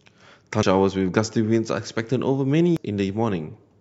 thundery showers with gusty winds are expected over many in the morning